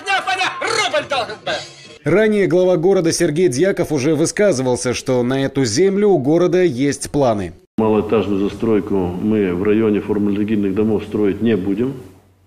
Ранее глава города Сергей Дьяков уже высказывался, что на эту землю у города есть планы. Малоэтажную застройку мы в районе формальдегильных домов строить не будем,